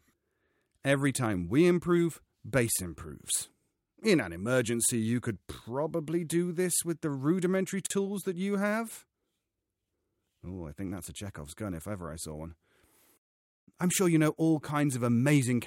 Every time we improve, base improves. In an emergency, you could probably do this with the rudimentary tools that you have. Oh, I think that's a Chekhov's gun if ever I saw one. I'm sure you know all kinds of amazing